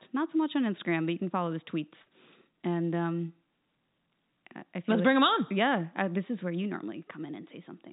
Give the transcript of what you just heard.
not so much on Instagram, but you can follow his tweets. And um, let's like, bring him on. Yeah, uh, this is where you normally come in and say something.